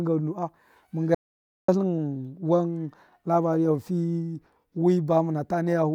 dṫngau du mun ga tlṫn wan labaniya fi wi ba muna ta naya hu